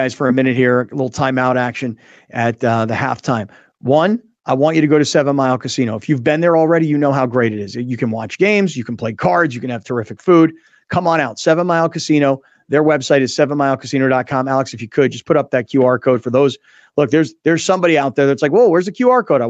guys for a minute here. A little timeout action at uh, the halftime. One, I want you to go to Seven Mile Casino. If you've been there already, you know how great it is. You can watch games, you can play cards, you can have terrific food. Come on out, Seven Mile Casino. Their website is sevenmilecasino.com. Alex, if you could just put up that QR code for those. Look, there's there's somebody out there that's like, whoa, where's the QR code? I